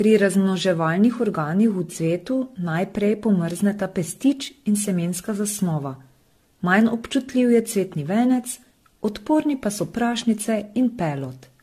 Pri razmnoževalnih organih v cvetu najprej pomrzneta pestič in semenska zasnova, manj občutljiv je cvetni venec, odporni pa so prašnice in pelod.